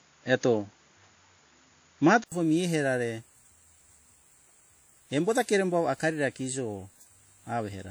eto mata fo miherare embo ta kerembo wa akari ra kijo awo era